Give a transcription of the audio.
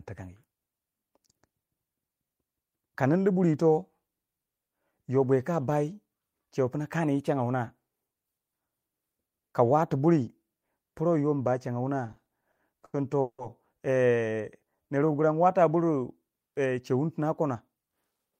tikangẹ, ka nin di buri yito. yọ bwiyaka ba chẹ pinạ kani yi changna wuna, ka wati buri firuwe yoh imba changna wuna kin to nẹr wu gira in wata ban chemi tina kona